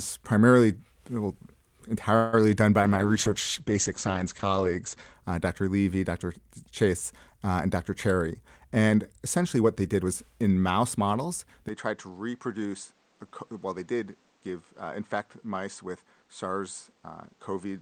was primarily well, entirely done by my research basic science colleagues, uh, Dr. Levy, Dr. Chase, uh, and Dr. Cherry. And essentially, what they did was in mouse models, they tried to reproduce, co- well, they did give uh, infect mice with SARS uh, COVID